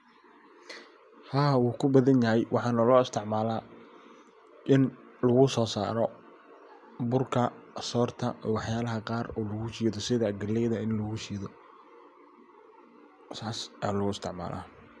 Haa wuu kubadan yahay waxana loo isticmala ini lagu so saraa burka, sorta iyo wax yalaha qaar sidha galeyda in lagu shido sas aa loo isticmala.